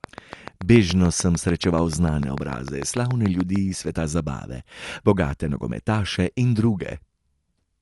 Bežno sem srečeval znane obraze, slavne ljudi iz sveta zabave, bogate nogometaše in druge.